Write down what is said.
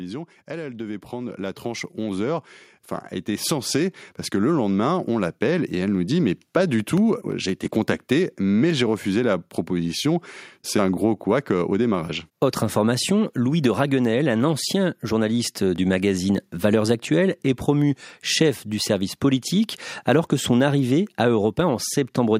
Télévisions. Elle, elle devait prendre la tranche 11h enfin, était censée, parce que le lendemain, on l'appelle et elle nous dit, mais pas du tout, j'ai été contactée, mais j'ai refusé la proposition. C'est un gros couac euh, au démarrage. Autre information, Louis de Raguenel, un ancien journaliste du magazine Valeurs Actuelles, est promu chef du service politique alors que son arrivée à Europe 1 en septembre